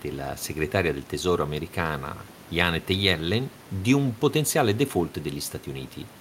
della segretaria del Tesoro americana Janet Yellen di un potenziale default degli Stati Uniti,